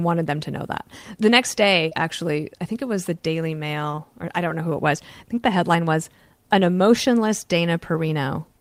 wanted them to know that. The next day, actually, I think it was the Daily Mail, or I don't know who it was. I think the headline was An Emotionless Dana Perino.